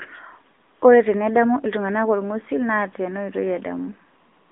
Ore tenedamu iltung'ana olngusil naa ena oitoi edamu.